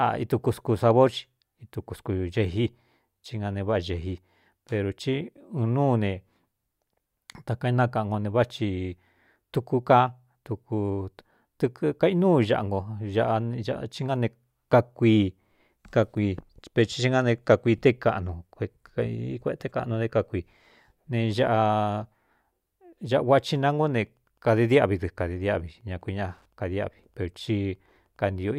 aꞌa ituku sku sa báaó ci ituku sku cejí í na ne váꞌa xējí peru tí un núu ne takaaé nákaꞌan ko ne váꞌ chi tuku ka tkutɨɨkaꞌinúu ñaꞌa ngo á ne kakuii kakui veti nga ne kakuii té kaꞌnu kukaikuēꞌete kaꞌnu né kákui ne ꞌa āꞌa ua chi nangú ne kade diáꞌvi dɨkādi diáꞌvi ña kui ñáꞌa kadiáꞌvi per ci kantio